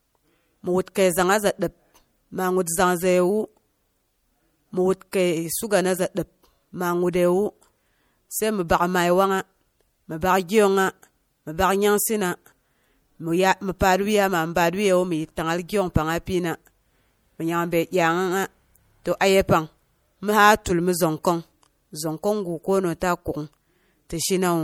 mi wut kəi zangnga za dəb, maa wut zang'ngəiwu, mi wut kəi sugana za dəb, ma wutrewu, sai mi bak mai wangnga, mi bak gyiyongnga mi bak nyangsɨna, mi paar wuiya, ma baar wuiyewu, mi yit tang'al giyong pangnga pyina. mi nyambəi dyangnga. To aye pang tulmi zongkong, zongkong gu kona taa kuk'ung tɨ shinaawu